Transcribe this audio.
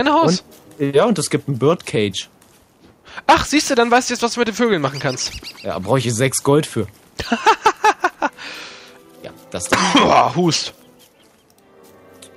Schweinehaus? Und, ja, und es gibt ein Birdcage. Ach, siehst du, dann weißt du jetzt, was du mit den Vögeln machen kannst. Ja, brauche ich sechs Gold für. ja, das dann. Hust.